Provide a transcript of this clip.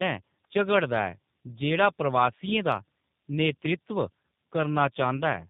झगड़दा ऐ, जेह्‌‌ड़ा प्रवासियें दा नेतृत्व करना चांह्‌‌‌दा ऐ।